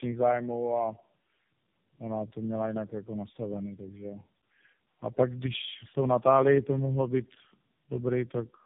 zájmů a ona to měla jinak jako nastavený, takže... A pak když s tou Natálí to mohlo být dobrý, tak,